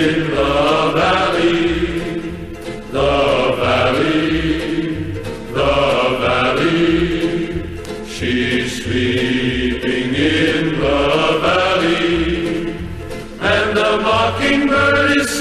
the valley, the valley, the valley. Sleeping in the valley, and the mockingbird is